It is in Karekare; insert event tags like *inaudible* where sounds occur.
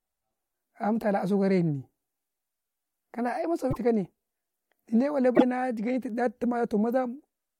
ga 'yam tala a sai ka rai Nnii, kana ai ma sauki tu kanee, indai *unintelligible*